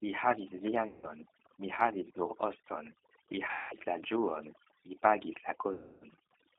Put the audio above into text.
Li havis viandon, mi havis nur oston — li havis la ĝuon, mi pagis la